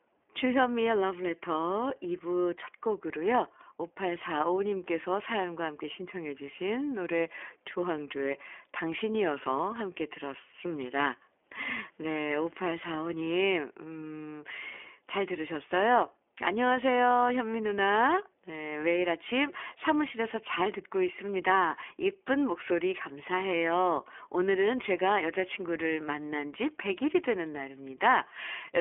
주현미의 러브레터 2부 첫 곡으로요. 5845님께서 사연과 함께 신청해 주신 노래 조항조의 당신이어서 함께 들었습니다. 네, 5845님, 음, 잘 들으셨어요? 안녕하세요, 현미 누나. 네, 매일 아침 사무실에서 잘 듣고 있습니다. 이쁜 목소리 감사해요. 오늘은 제가 여자친구를 만난 지 100일이 되는 날입니다.